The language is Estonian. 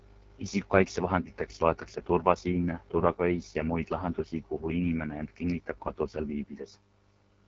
Isikukaitsevahenditeks loetakse turvasiine, turvaköisi jm. lahendusi kuhu inimene end kinnitab katusel viibides.